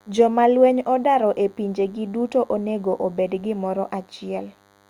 Joma lweny odaro e pinje gi duto onego obed gimoro achiel.